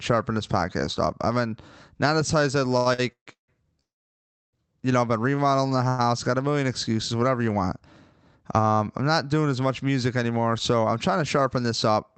sharpen this podcast up. I've been not as high as I like. You know, I've been remodeling the house, got a million excuses, whatever you want. Um, I'm not doing as much music anymore, so I'm trying to sharpen this up